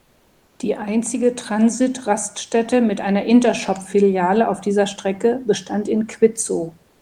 Die einzige Transit-Raststätte mit einer Intershop-Filiale auf dieser Strecke bestand in Quitzow.